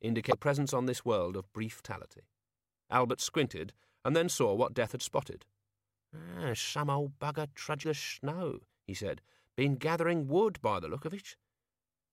indicating the presence on this world of brief mortality. Albert squinted and then saw what Death had spotted Ah, some old bugger trudging the snow, he said. Been gathering wood by the look of it.